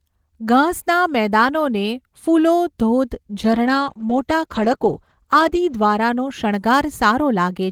ઘાસના મેદાનોને ફુલો ધોધ ઝરણાં મોટા ખડકો આદિ દ્વારાનો શણગાર સારો લાગે